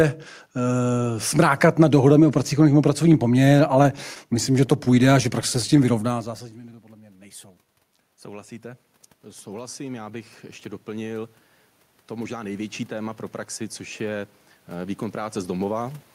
eh, smrákat na dohodami o pracích o pracovní poměr, ale myslím, že to půjde a že praxe s tím vyrovná. Zásadní změny to podle mě nejsou. Souhlasíte? Souhlasím, já bych ještě doplnil, to možná největší téma pro praxi, což je eh, výkon práce z domova,